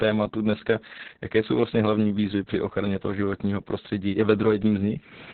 tématu dneska. Jaké jsou vlastně hlavní výzvy při ochraně toho životního prostředí? Je vedro jedním z nich?